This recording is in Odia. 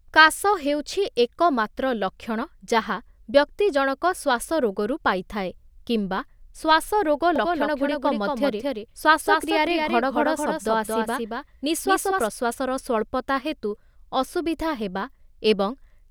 କାଶ ହେଉଛି ଏକମାତ୍ର ଲକ୍ଷଣ ଯାହା ବ୍ୟକ୍ତିଜଣକ ଶ୍ୱାସରୋଗରୁ ପାଇଥାଏ, କିମ୍ବା ଶ୍ୱାସରୋଗ ଲକ୍ଷଣଗୁଡ଼ିକ ମଧ୍ୟରେ ଶ୍ୱାସକ୍ରିୟାରେ ଘଡ଼ଘଡ଼ ଶବ୍ଦ ଆସିବା, ନିଶ୍ୱାସ ପ୍ରଶ୍ୱାସର ସ୍ଵଳ୍ପତା ହେତୁ ଅସୁବିଧା ହେବା, ଏବଂ